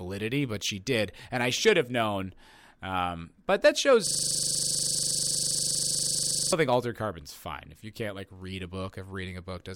validity, but she did, and I should have known. Um, but that show's think Altered Carbon's fine. If you can't like read a book, if reading a book doesn't